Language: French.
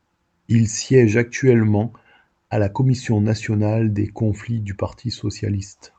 Il siège actuellement à la Commission nationale des conflits du Parti socialiste.